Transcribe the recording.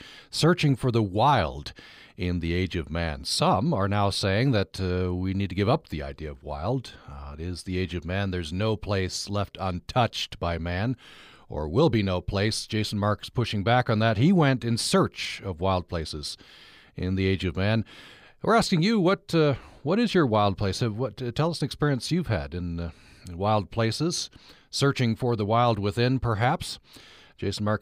Searching for the Wild in the Age of Man. Some are now saying that uh, we need to give up the idea of wild. Uh, it is the Age of Man. There's no place left untouched by man, or will be no place. Jason Mark's pushing back on that. He went in search of wild places in the Age of Man. We're asking you what uh, what is your wild place? Uh, what tell us an experience you've had in in wild places, searching for the wild within, perhaps. Jason Mark